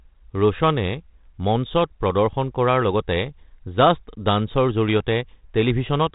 ৰোশনে মঞ্চত প্ৰদৰ্শন কৰাৰ লগতে ‘জাস্ট ডান্স' ৰ জৰিয়তে টেলিভিছনত